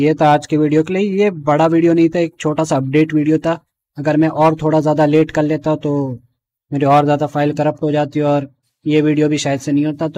ये था आज के वीडियो के लिए ये बड़ा वीडियो नहीं था एक छोटा सा अपडेट वीडियो था अगर मैं और थोड़ा ज़्यादा लेट कर लेता तो मेरी और ज़्यादा फाइल करप्ट हो जाती और ये वीडियो भी शायद से नहीं होता तो